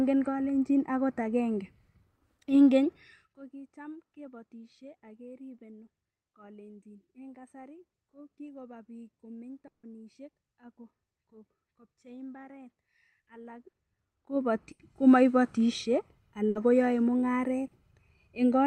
kalenjin okot agenge ing keny ko kicham kebotishe akeribei nee eng kasari komeny taonishek akopchei imbaret alak komaibatishei anan koyoe mung'aret eng